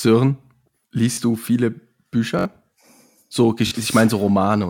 Sören, liest du viele Bücher? So, ich meine so Romane